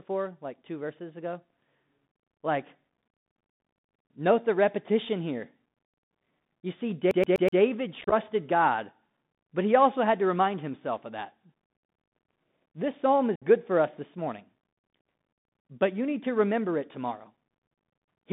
before? Like two verses ago? Like, note the repetition here. You see, David trusted God, but he also had to remind himself of that. This psalm is good for us this morning. But you need to remember it tomorrow.